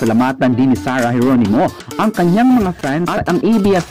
Pinasalamatan din ni Sarah Geronimo ang kanyang mga fans at ang ABS-CBN